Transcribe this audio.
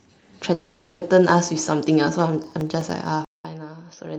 threaten us with something else so I'm I'm just like ah fine ah surrender lor